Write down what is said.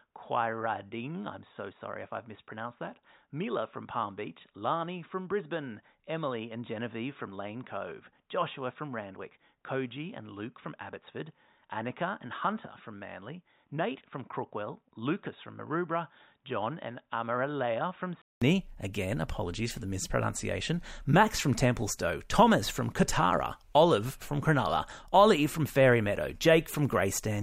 Quairading, I'm so sorry if I've mispronounced that, Mila from Palm Beach, Lani from Brisbane, Emily and Genevieve from Lane Cove, Joshua from Randwick, Koji and Luke from Abbotsford, Anika and Hunter from Manly, Nate from Crookwell, Lucas from Maroubra, John and Amarilea from Sydney, again, apologies for the mispronunciation, Max from Templestowe, Thomas from Kotara, Olive from Cronulla, Ollie from Fairy Meadow, Jake from Greystanes,